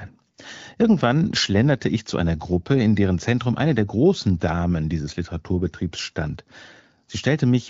Irgendwann schlenderte ich zu einer Gruppe, in deren Zentrum eine der großen Damen dieses Literaturbetriebs stand. Sie stellte mich